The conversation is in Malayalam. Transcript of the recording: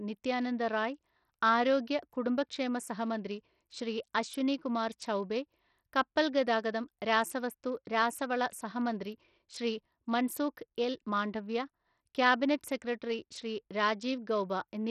നിത്യാനന്ദ റായ്, ആരോഗ്യ, കുടുംബക്ഷേമ സഹമന്ത്രി ശ്രീ അശ്വിനി കുമാർ ഛൗബേ, കപ്പൽ ഗതാഗതം, രാസവസ്തു, രാസവള സഹമന്ത്രി Shri Mansukh L Mandaviya, cabinet secretary Shri Rajiv Gauba